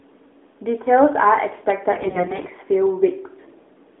details are expected in the next few weeks